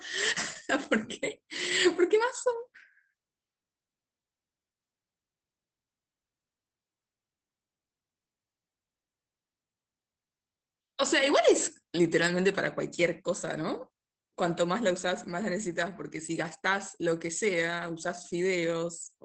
¿Por qué? ¿Por qué más O sea, igual es literalmente para cualquier cosa, ¿no? Cuanto más la usas, más la necesitas, porque si gastás lo que sea, usás fideos o